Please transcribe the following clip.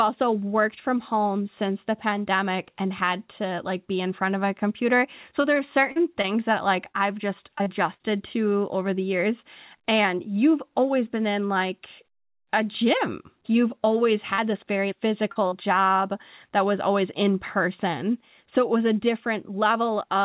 also worked from home since the pandemic and had to like be in front of a computer. So there are certain things that like I've just adjusted to over the years. And you've always been in like a gym. You've always had this very physical job that was always in person. So it was a different level